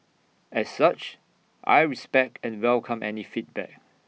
as such I respect and welcome any feedback